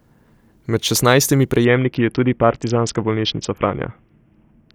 Med šestnajstimi prejemniki je tudi Partizanska bolnišnica Franja.